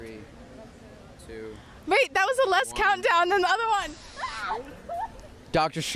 Three, two. Wait, that was a less one. countdown than the other one. Doctor